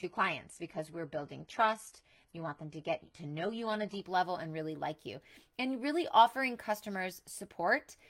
to clients because we're building trust. You want them to get to know you on a deep level and really like you, and really offering customers support